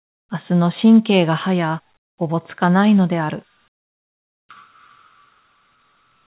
明日の神経がはや、おぼつかないのである。